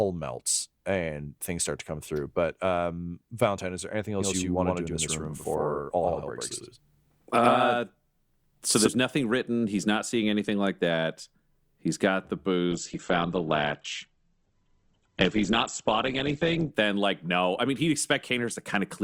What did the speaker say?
melts and things start to come through. But um, Valentine, is there anything else you want to do in this room before all hell breaks loose? Uh, so there's nothing written. He's not seeing anything like that. He's got the booze. He found the latch. If he's not spotting anything, then like no. I mean, he'd expect Caners to kind of clean